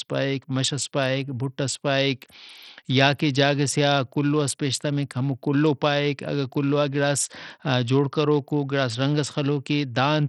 پائک مش پائک بُھٹ ئس پائک یا کہ جاگہ سے آ کُلو ئس پیشتمک ہمو کُلو پائک اگہ کُلو آ گڑاس جوڑ کروکو گڑاس رنگس خلوکے دا انت